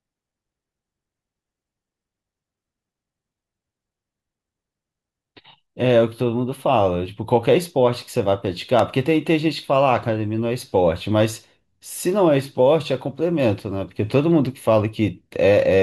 É, é o que todo mundo fala, tipo, qualquer esporte que você vai praticar, porque tem, tem gente que fala, ah, academia não é esporte, mas se não é esporte, é complemento, né? Porque todo mundo que fala que é,